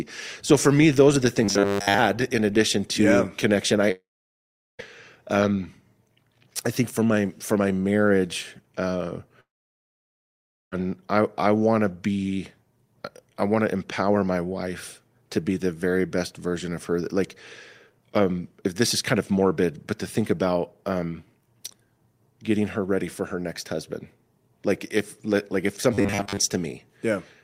So for me, those are the things that I would add in addition to yeah. connection. I, Um, I think for my for my marriage uh, on, I I want to be, I want to empower my wife to be the very best version of her. Like, um, if this is kind of morbid, but to think about um, getting her ready for her next husband. Like if like if something happens to me, yeah,